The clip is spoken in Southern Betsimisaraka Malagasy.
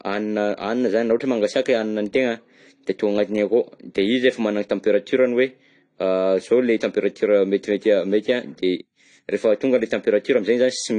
hanina hanina zany, raha ohatra hoe mangasiaka haninantegna de atao agnatiny akao, de izy efa managna temperatureny hoe a zao le temperature metimety, mety an, de rehefa tonga le temperature amizay zany sy